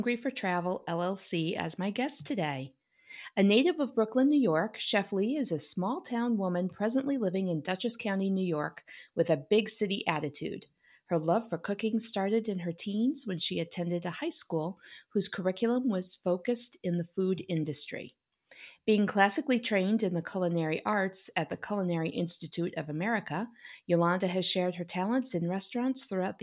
for Travel LLC as my guest today. A native of Brooklyn, New York, Chef Lee is a small town woman presently living in Dutchess County, New York, with a big city attitude. Her love for cooking started in her teens when she attended a high school whose curriculum was focused in the food industry. Being classically trained in the culinary arts at the Culinary Institute of America, Yolanda has shared her talents in restaurants throughout the